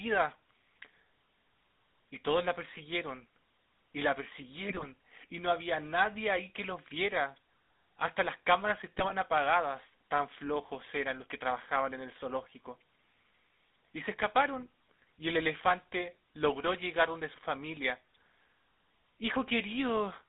salida. Y todos la persiguieron, y la persiguieron, y no había nadie ahí que los viera. Hasta las cámaras estaban apagadas, tan flojos eran los que trabajaban en el zoológico. Y se escaparon, y el elefante logró llegar donde su familia. Hijo querido,